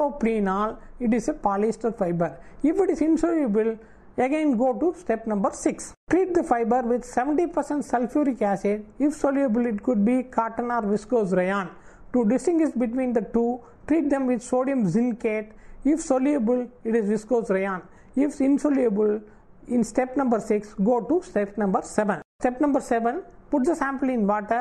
chlorophenol it is a polyester fiber if it is insoluble Again go to step number 6. Treat the fiber with 70% sulfuric acid. If soluble it could be cotton or viscose rayon. To distinguish between the two, treat them with sodium zincate. If soluble it is viscose rayon. If insoluble in step number 6 go to step number 7. Step number 7 put the sample in water.